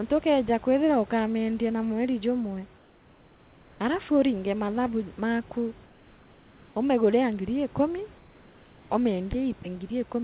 nontu ukeeja kwithira ukamiendia na mweri jumwe, alafu uringe mathabu maaku, umigure aa ngiri ikumi wamiendia iite ngiri ikumi